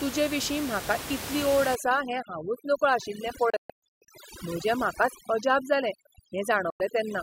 तुजेविशीं म्हाका इतली ओड आसा हें हावूंच नकळो आशिल्लें पळय. म्हजे म्हाकाच अजाप जालें हें जाणवलें तेन्ना.